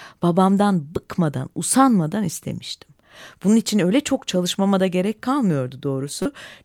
babamdan bıkmadan, usanmadan istemiştim. Bunun için öyle çok çalışmama da gerek kalmıyordu doğrusu.